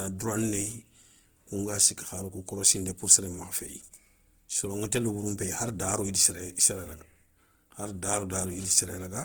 doura néyi, kounga sikki kharo kou orossindé pour séré makha féyi. Soron ŋa télé wourou npéyi hara darou i da séré séré raga, hara darou darou i da séré raga